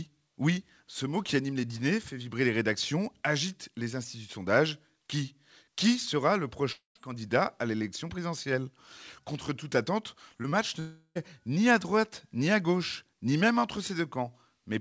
Oui, ce mot qui anime les dîners, fait vibrer les rédactions, agite les instituts de sondage. Qui qui sera le prochain candidat à l'élection présidentielle Contre toute attente, le match ne ni à droite, ni à gauche, ni même entre ces deux camps, mais